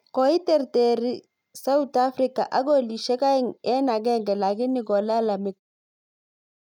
Koiterterir sauthafrika ak kolisyek aeng eng agenge lakini kolalamikanchi uefa